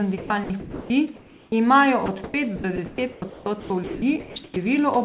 dihalnih poti, ima jo od pet do deset odstotkov ljudi, število